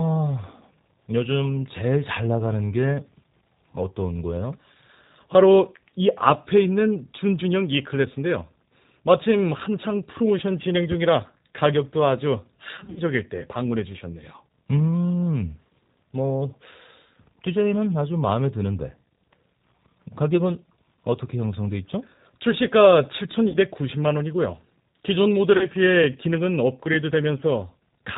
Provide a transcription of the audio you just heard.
아, 요즘 제일 잘 나가는 게 어떤 거예요? 바로 이 앞에 있는 준준형 E 클래스인데요. 마침 한창 프로모션 진행 중이라 가격도 아주 합리적일 때 방문해 주셨네요. 음, 뭐 디자인은 아주 마음에 드는데 가격은 어떻게 형성돼 있죠? 출시가 7,290만 원이고요. 기존 모델에 비해 기능은 업그레이드 되면서